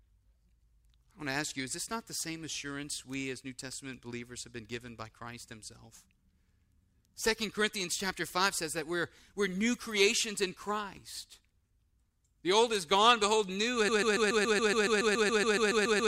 I want to ask you is this not the same assurance we as New Testament believers have been given by Christ himself? 2 Corinthians chapter 5 says that we're, we're new creations in Christ. The old is gone, behold, new has